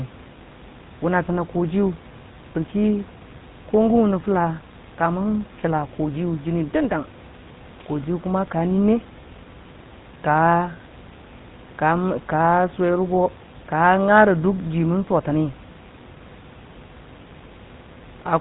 wʊnətəng koyiyʊ bərki kogən wʊne fʊlə kmən cholə kojiyʊ jəni dəndəng kojiyʊ tindan ka nwinne ka- ka ka sʊwəng kə ngane dʊk ji sʊgəməni a